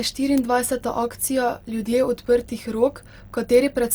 štiriindvajseta akcija Ljudje odprtih rok, v kateri